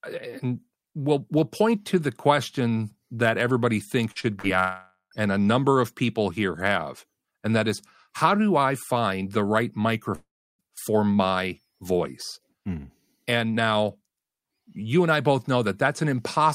and we'll we'll point to the question that everybody thinks should be and a number of people here have, and that is, how do I find the right microphone for my voice? Mm. And now you and I both know that that's an impossible